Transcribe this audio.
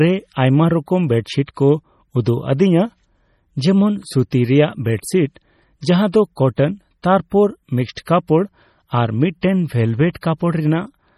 ᱨᱮ ᱟᱭᱢᱟ ᱨᱚᱠᱚᱢ ᱵᱮᱰᱥᱤᱴ ᱠᱚ ᱩᱫᱩᱜ ᱟᱹᱫᱤᱧᱟ᱾ ᱡᱮᱢᱚᱱ ᱥᱩᱛᱤ ᱨᱮᱱᱟᱜ ᱵᱮᱰᱥᱤᱴ ᱡᱟᱦᱟᱸᱫᱚ ᱠᱚᱴᱚᱱ᱾ ᱛᱟᱨᱯᱚᱨ ᱢᱤᱠᱥ ᱠᱟᱯᱚᱲ, ᱟᱨ ᱢᱤᱫᱴᱮᱱ ᱵᱷᱮᱞᱵᱷᱮᱴ ᱠᱟᱯᱚᱲ ᱨᱮᱱᱟᱜ᱾